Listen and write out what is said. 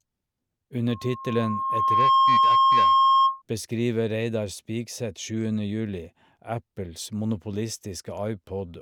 Under tittelen "Et råttent eple" beskriver Reidar Spigseth 7. juli Apples monopolistiske iPod-